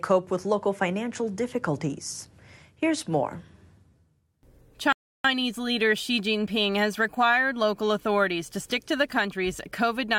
cope with local financial difficulties. Here's more. Chinese leader Xi Jinping has required local authorities to stick to the country's COVID